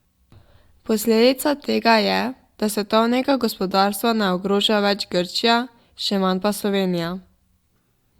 Posledica tega je, da svetovnega gospodarstva ne ogroža več Grčija, še manj pa Slovenija.